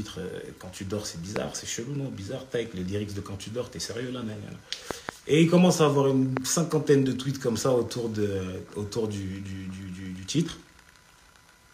euh, quand tu dors c'est bizarre, c'est chelou non, bizarre, tag, les lyrics de quand tu dors, t'es sérieux là, Et il commence à avoir une cinquantaine de tweets comme ça autour, de, autour du, du, du titre.